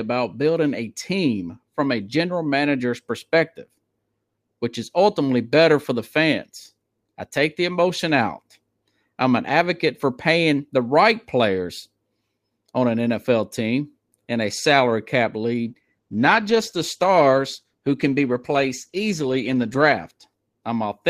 about building a team from a general manager's perspective, which is ultimately better for the fans. I take the emotion out. I'm an advocate for paying the right players on an NFL team in a salary cap lead, not just the stars who can be replaced easily in the draft. I'm